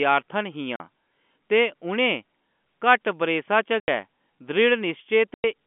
विद्यार्थन हियां ते उʼनें घट्ट बरेसा च गै दृढ़ निश्चय